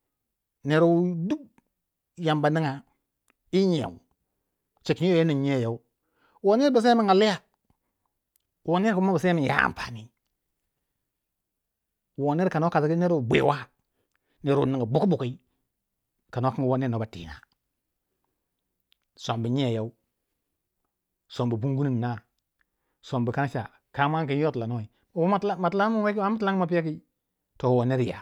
nerewu duk yamba nigya yi nyiyau ba cekin yo banin nyiya yau wo ner bu sekin a liya wo ner ya ampani, wo ner kano kasgu ner wi bwiwa ner wuninga bukubuki kano kin wo ner no ba tina, sombu nyiya yau, sombu pun gunu inna, sombu kana ca ka mwani kinyo tilanoi, ma main tilangu ma piya ki? to wo ner ya